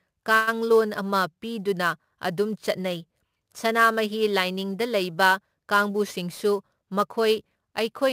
ꯀꯥꯡꯂꯣꯟ ꯑꯃ ꯄꯤꯗꯨꯅ ꯑꯗꯨꯝ ꯆꯠꯅꯩ, ꯁꯅꯥꯃꯍꯤ ꯂꯥꯏꯅꯤꯡꯗ ꯂꯩꯕ ꯀꯥꯡꯕꯨꯁꯤꯡꯁꯨ ꯃꯈꯣꯏ ꯑꯩꯈꯣꯏꯅ